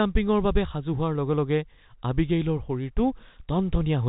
জাম্পিংৰ বাবে সাজু হোৱাৰ লগে লগে আবিগেইলৰ শৰীৰটো টনটনীয়া